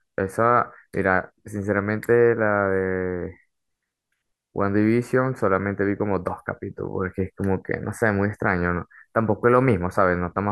Esa, mira, sinceramente la de WandaVision solamente vi como dos capítulos, porque es como que, no sé, muy extraño, ¿no? Tampoco es lo mismo, ¿sabes? No estamos